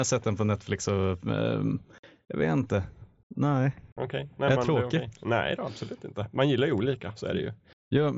har sett den på Netflix och um, jag vet inte. Nej. Okej. Okay. är man, tråkig? Okay. Nej då, absolut inte. Man gillar ju olika, så är det ju. Ja,